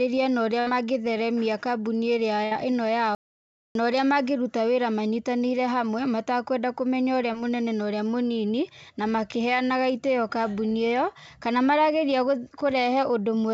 na ũrĩa mangĩtheremia kambuni ĩrĩa ĩno yao kana ũrĩa mangĩruta wĩra manyitanĩire hamwe matakwenda kũmenya ũrĩa mũnene na ũrĩa mũnini, na makĩheanaga itĩĩo kambuni ĩyo. Kana marageria kũrehe ũndũ